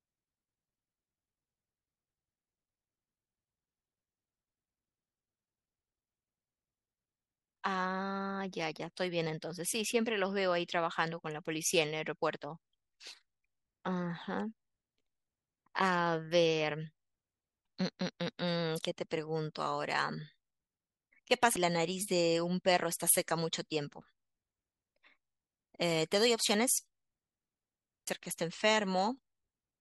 Ah, ya, ya, estoy bien entonces. Sí, siempre los veo ahí trabajando con la policía en el aeropuerto. Ajá. A ver, mm, mm, mm, mm, ¿qué te pregunto ahora? ¿Qué pasa la nariz de un perro está seca mucho tiempo? Eh, te doy opciones. ser que esté enfermo,